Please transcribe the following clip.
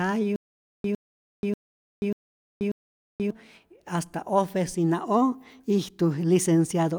jayu, hasta ofecina oj ijtu licenciado'ista'p